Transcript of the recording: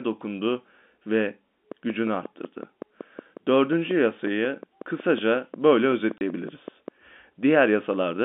dokundu ve gücünü arttırdı. Dördüncü yasayı kısaca böyle özetleyebiliriz. Diğer yasalarda